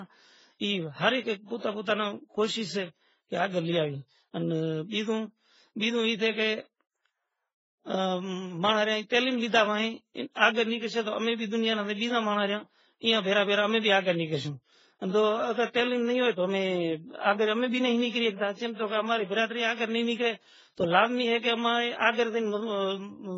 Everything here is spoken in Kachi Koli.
ای ھر اک پوتا پوتا نا کوشش ھے کہ آگے لئی آوی۔ انا بیجوں بیجوں ای سے کہ ام ماڑاں رہئا تعلیم لی دھا وہیں۔ آگڑ نہیں کرشے تو امے بھی دنیا نے جا بیجا ماڑاں رہیا۔ ایاں بھیرا بھیرا امے بھی آگڑ نہیں کرشوں ۔ ان دو اگر تعلیم نہیں ھوئے تو آگڑ ہمیں بھی نکلی نہیں ھکتا۔ کہ چم توں کہ ہمیں ہماری برادری آگڑ نہیں نکلے تو لازرمی ھے کہ امے